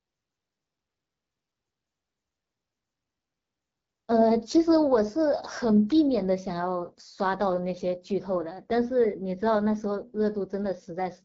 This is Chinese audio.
呃，其实我是很避免的想要刷到那些剧透的，但是你知道那时候热度真的实在是